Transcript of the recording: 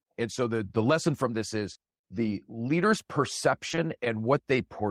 And so the, the lesson from this is the leader's perception and what they